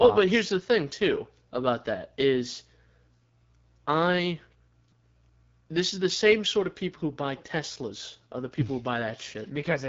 Bots. but here's the thing too about that is, I. This is the same sort of people who buy Teslas are the people who buy that shit because